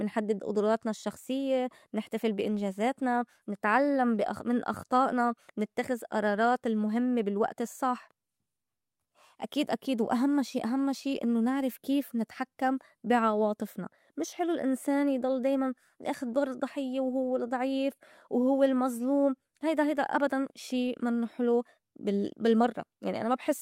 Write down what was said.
منحدّد قُدراتنا الشخصيّة، نحتفل بي إنجازاتنا، نتعلّم بأخ- من أخطائنا، منتّخذ قرارات المُهمّة بالوقت الصّح. أكيد- أكيد وأهمّا- شي- أهمّا شي إنّو نعرف كيف نتحكّم بي عواطفنا مش حلو الإنسان يضل دايماً آخد دور الضحيّة وهوّ الضعيف وهوّ المظلوم، هيدا- هيدا أبداً شي منّو حلو بال- بالمرّة. يعني أنا ما بحس